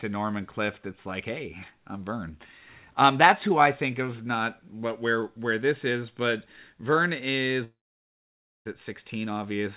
to Norman Cliff. That's like, hey, I'm Vern. Um, that's who I think of, not what where where this is, but Vern is at 16, obviously.